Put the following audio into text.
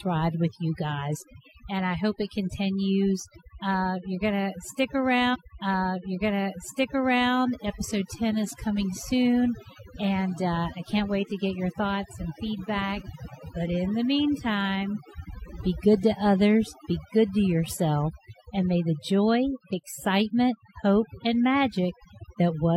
ride with you guys, and I hope it continues. Uh, you're gonna stick around. Episode ten is coming soon, and uh, I can't wait to get your thoughts and feedback. But in the meantime. Be good to others, be good to yourself, and may the joy, excitement, hope, and magic that was